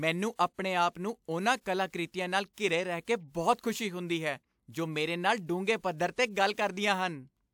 ਮੈਨੂੰ ਆਪਣੇ ਆਪ ਨੂੰ ਉਨ੍ਹਾਂ ਕਲਾਕ੍ਰਿਤੀਆਂ ਨਾਲ ਘਿਰੇ ਰਹਿ ਕੇ ਬਹੁਤ ਖੁਸ਼ੀ ਹੁੰਦੀ ਹੈ ਜੋ ਮੇਰੇ ਨਾਲ ਡੂੰਘੇ ਪੱਧਰ 'ਤੇ ਗੱਲ ਕਰਦੀਆਂ ਹਨ।